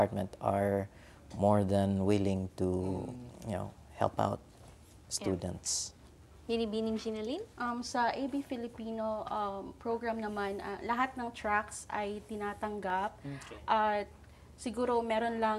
department are more than willing to, mm. you know, help out students. Yeah. Binibining Sinalin? Um, sa AB Filipino um, program naman, uh, lahat ng tracks ay tinatanggap. Okay. At uh, siguro meron lang